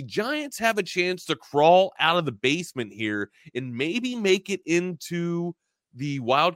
Giants have a chance to crawl out of the basement here and maybe make it into the wild